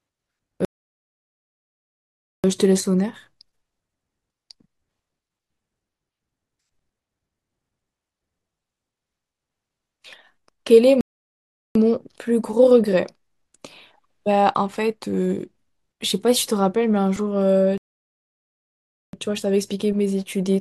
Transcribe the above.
Euh, je te laisse l'honneur. Quel est mon plus gros regret? Bah, en fait, euh, je sais pas si tu te rappelles, mais un jour, euh, tu vois, je t'avais expliqué mes études et